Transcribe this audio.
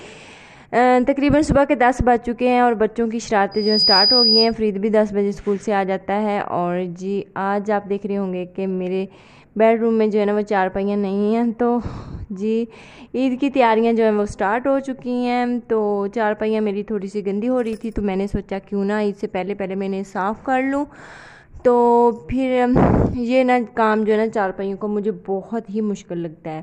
तकरीबन सुबह के दस बज चुके हैं और बच्चों की शरारतें जो स्टार्ट हो गई हैं फरीद भी दस बजे स्कूल से आ जाता है और जी आज आप देख रहे होंगे कि मेरे बेडरूम में जो है ना वो चार पहियाँ नहीं हैं तो जी ईद की तैयारियां जो हैं वो स्टार्ट हो चुकी हैं तो चार पहियाँ मेरी थोड़ी सी गंदी हो रही थी तो मैंने सोचा क्यों ना ईद से पहले पहले मैंने साफ़ कर लूँ तो फिर ये ना काम जो है ना चारपाइयों को मुझे बहुत ही मुश्किल लगता है